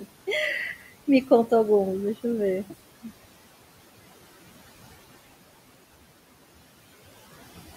me conta algumas, deixa eu ver.